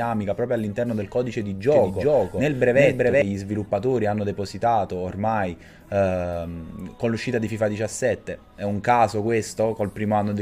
dinamica proprio all'interno del codice di gioco, nel brevetto che gli sviluppatori hanno depositato ormai ehm, con l'uscita di FIFA 17. È un caso questo col primo anno di